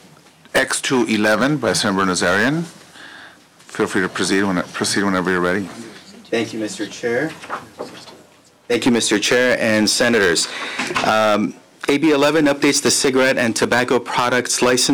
X211 by Senator Nazarian. Feel free to proceed, when, proceed whenever you're ready. Thank you, Mr. Chair. Thank you, Mr. Chair and senators. Um, AB 11 updates the cigarette and tobacco products licensing